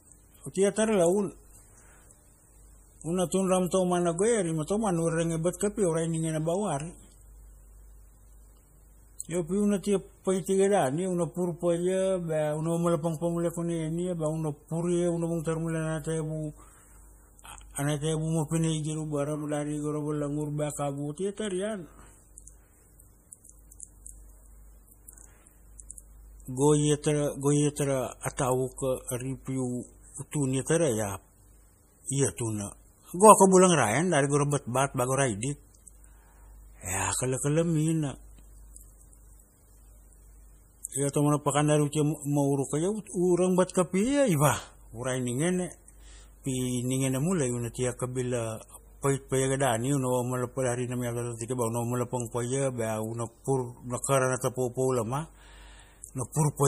u tia tar laun, u na tun ra am ta umana goieri ma ta umana u rerenge bat kapia u rai ningene ba oari. Io pi u na tia paitia ga dania u na pur pa ia bea u na vamalapang pa mule pu na iania, ba u na puria, u na vung tar mule ana ta evu, ana ta evu mapina igir ubarama dari go ra valangur bea kagua u tia tar ian. Go iat ra, go iat ra a tauka ari pi u tunia ta ra iap, ia tuna, go ka bulang ra en dari go ra batbat ba go ra idik, ea akala kalamina. Io ta mana pakana ari u tia maur u ka, io u rang bat kapia, i va, u rai ningene, pi ningene mulai u na tia kabila pait pa ia ga dania, dari nam iau tar tatike ba u na vamalapang pa ia bea u na pur, u na ka ra ana ta paupau lama, u na pur pa